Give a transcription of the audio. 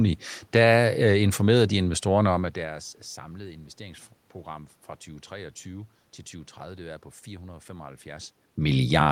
der øh, informerede de investorerne om, at deres samlede investeringsprogram fra 2023 til 2030, det er på 475 milliarder